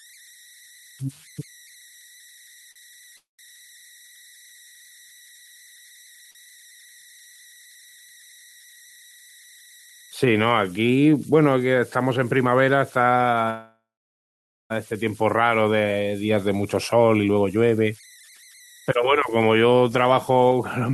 Sí, ¿no? Aquí, bueno, que estamos en primavera, está este tiempo raro de días de mucho sol y luego llueve. Pero bueno, como yo trabajo, lo